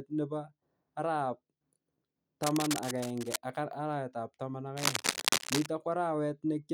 nebo, araap taman ak agenge ak arawet ap taman ak aeng. Nitok ko arawet ne